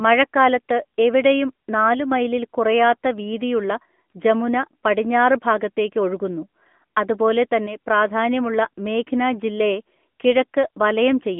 മഴക്കാലത്ത് എവിടെയും നാലു മൈലിൽ കുറയാത്ത വീതിയുള്ള ജമുന പടിഞ്ഞാറ് ഭാഗത്തേക്ക് ഒഴുകുന്നു, അതുപോലെ തന്നെ പ്രാധാന്യമുള്ള മേഘ്‌ന ജില്ലയെ കിഴക്ക് വലയം